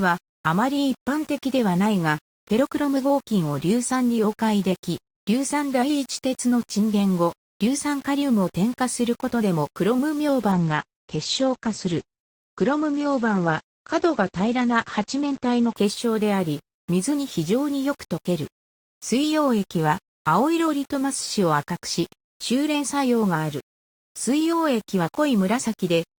は、あまり一般的ではないが、フェロクロム合金を硫酸に溶解でき、硫酸第一鉄の沈殿後、硫酸カリウムを添加することでもクロム明板が結晶化する。クロム明板は角が平らな八面体の結晶であり、水に非常によく溶ける。水溶液は青色リトマス紙を赤くし、修練作用がある。水溶液は濃い紫で、